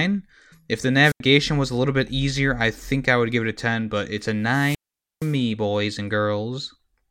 9 if the navigation was a little bit easier, I think I would give it a 10, but it's a me, boys and girls.